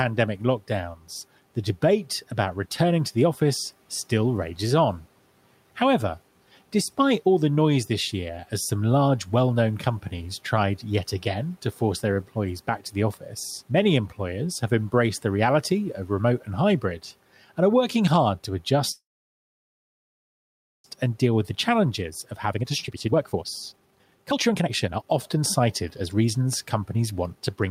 pandemic lockdowns, the debate about returning to the office still rages on. However, Despite all the noise this year, as some large, well known companies tried yet again to force their employees back to the office, many employers have embraced the reality of remote and hybrid and are working hard to adjust and deal with the challenges of having a distributed workforce. Culture and connection are often cited as reasons companies want to bring